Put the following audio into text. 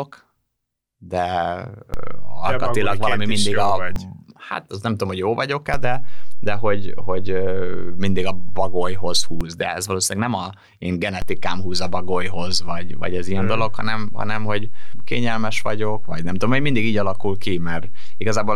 válok, de alkatilag valami mindig a... Vagy. Hát, az nem tudom, hogy jó vagyok-e, de, de hogy, hogy mindig a bagolyhoz húz, de ez valószínűleg nem a én genetikám húz a bagolyhoz, vagy, vagy ez ilyen hmm. dolog, hanem, hanem hogy kényelmes vagyok, vagy nem tudom, hogy mindig így alakul ki, mert igazából